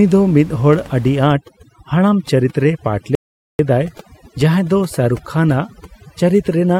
ᱩᱱᱤᱫᱚ ᱢᱤᱫ ᱦᱚᱲ ᱟᱹᱰᱤ ᱟᱸᱴ, ᱦᱟᱲᱟᱢ ᱪᱚᱨᱤᱛ ᱨᱮᱭ ᱯᱟᱴᱷ ᱞᱮᱫᱟᱭ ᱡᱟᱦᱟᱭ ᱫᱚ ᱥᱟᱦᱨᱩᱠᱷ ᱠᱷᱟᱱ ᱟᱜ ᱪᱚᱨᱤᱛ ᱨᱮᱱᱟᱜ